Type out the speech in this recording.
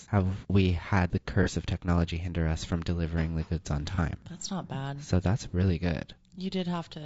have we had the curse of technology hinder us from delivering the goods on time. That's not bad. So that's really good. You did have to